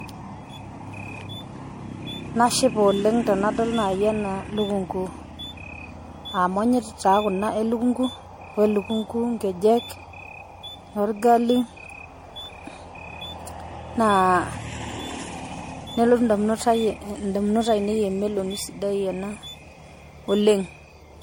nashipa oleng tenadol nai ena irlukunku amu anyorr chaake kuna elukunku inkejek olgali naa nelotu indamunot aainei emeloki sidai ena oleng.